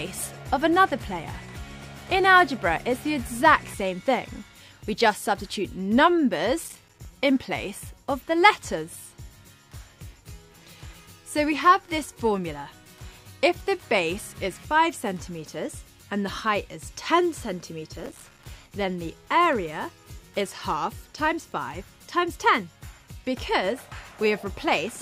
place of another player. In algebra, it's the exact same thing. We just substitute numbers in place of the letters. So we have this formula. If the base is 5 centimetres and the height is 10 centimetres, then the area is half times 5 times 10 because we have replaced